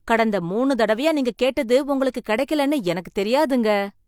கடந்த மூணு தடவையா நீங்க கேட்டது உங்களுக்கு கிடைக்கலைன்னு எனக்குத் தெரியாதுங்க.